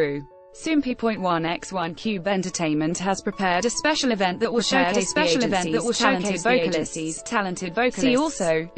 through. Soompi.1x1Cube Entertainment has prepared a special event that will showcase the agency's talented vocalists. See also,